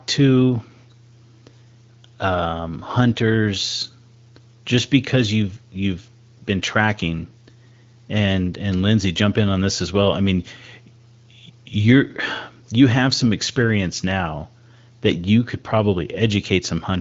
to um, hunters just because you've you've been tracking, and and Lindsey jump in on this as well. I mean, you're you have some experience now that you could probably educate some